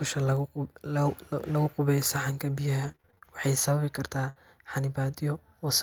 lagu qubeeyo saxanka biyaha, waxay sababi kartaa xannibaadyo,